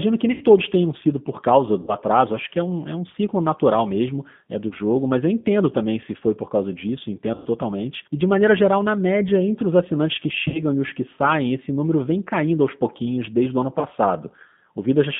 Imagino que nem todos tenham sido por causa do atraso, acho que é um, é um ciclo natural mesmo, é do jogo, mas eu entendo também se foi por causa disso, entendo totalmente. E de maneira geral, na média, entre os assinantes que chegam e os que saem, esse número vem caindo aos pouquinhos desde o ano passado. O Vida já